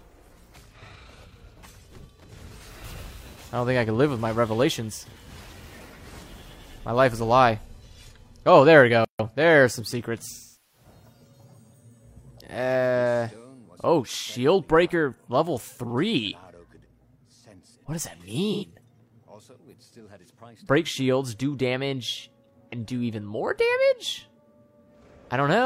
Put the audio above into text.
I don't think I can live with my revelations. My life is a lie. Oh, there we go. There are some secrets. Uh... Oh, Shield Breaker level 3. What does that mean? Break shields, do damage, and do even more damage? I don't